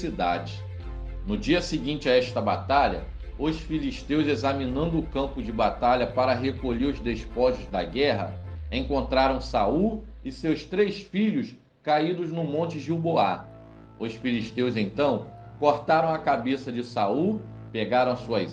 cidades. No dia seguinte a esta batalha, os filisteus, examinando o campo de batalha para recolher os despojos da guerra, encontraram Saul e seus três filhos caídos no monte Gilboá. Os filisteus então cortaram a cabeça de Saul, pegaram suas